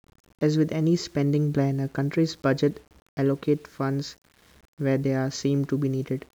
as with any spending plan A country's budget allocates funds where they are seen to be needed